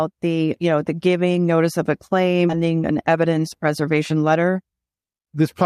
the, you know, the giving notice of a claim sending an evidence preservation letter? This